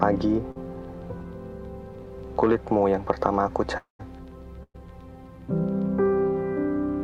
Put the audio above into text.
pagi, kulitmu yang pertama aku cari.